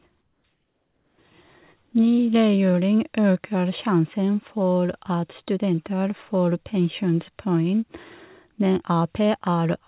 Ny regjering øker sjansen for at studenter får pensjonspoeng, men Ap er